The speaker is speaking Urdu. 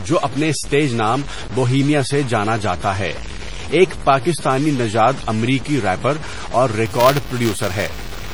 جو اپنے سٹیج نام بوہیمیا سے جانا جاتا ہے، ایک پاکستانی نژاد امریکی ریپر اور ریکارڈ پروڈوسر ہے